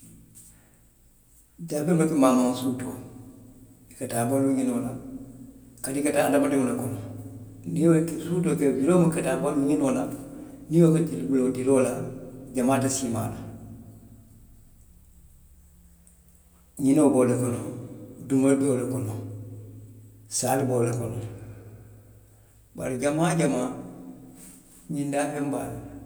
Daafeŋolu minnu ka maamaŋ suutoo. ka taa domori ňinoo la. aduŋ i ka tara hadamadiŋolu le kono. suutoo, ki wiloo muŋ ke ka taa domori ňinoo la. niŋ i ye wo ke tilibiloo, tiloo la. jamaa te siimaayaa la.ňinoo be wolu le kono. durumee be wolu le kono. saa be wolu le kono. Bari jamaa jamaa, ňiŋ daafeŋ baalu.